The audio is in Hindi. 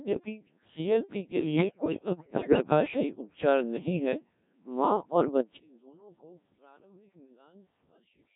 यद्यपि सी एल पी के लिए कोई अंतर्गर्भाशयी उपचार नहीं है, मां और बच्चे दोनों को प्रारंभिक निदान और शिक्षा